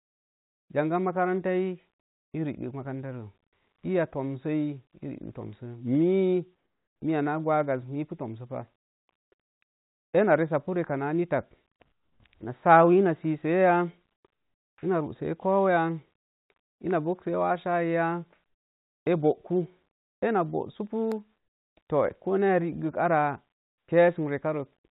yanga makarantai ii riigig makarantare iya tomsei, i riigig, me a naa gwaagaz, ipu tomsopal de na resapu reka naa nittak na sauwi ina siseya? Ina ruuse kouya, ina boksee wa saii ya? Ee booku, ee na boosu to ko neya riigig ara kesənak ree,